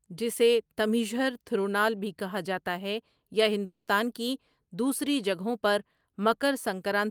جسے تمیژھر تھرونال بھی کہا جاتا ہے یا ہندوستان کی دوسری جگہوں پر مکر سنکرانتی